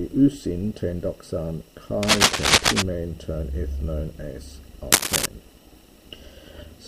usin ten doxan kai ten timen ton ethnon es auten.